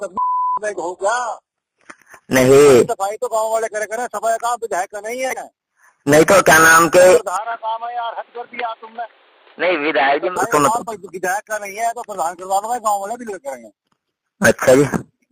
सब मैं क्या नहीं सफाई तो, तो गाँव वाले करे करे सफाई काम विधायक तो का नहीं है नहीं तो क्या नाम के सारा काम है यार हद कर दिया तुमने नहीं विधायक जी तो विधायक का नहीं है तो प्रधान करवा दूंगा गाँव वाले भी लेकर अच्छा जी